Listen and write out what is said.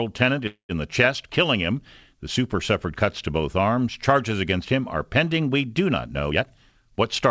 old tenant in the chest, killing him. The super suffered cuts to both arms. Charges against him are pending. We do not know yet what started